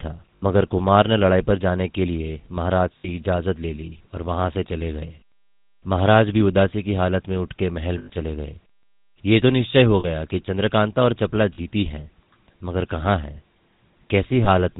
था मगर कुमार ने लड़ाई पर जाने के लिए महाराज इजाज़त ले ली और वहां से चले गए महाराज भी उदासी की हालत में उठ के महल चले गए ये तो निश्चय हो गया कि चंद्रकांता और चपला जीती हैं मगर कहाँ है कैसी हालत